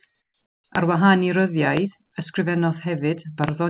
Ar wahân i ryddiaith ysgrifennodd hefyd